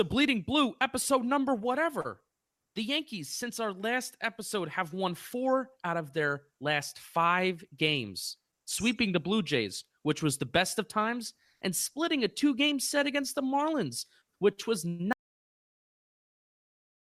Bleeding Blue, episode number whatever. The Yankees, since our last episode, have won four out of their last five games, sweeping the Blue Jays, which was the best of times, and splitting a two game set against the Marlins, which was not